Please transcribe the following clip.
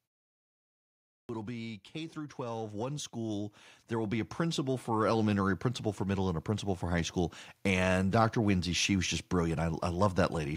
it'll be K through 12, one school. There will be a principal for elementary, a principal for middle, and a principal for high school. And Dr. Winsey, she was just brilliant. I, I love that lady.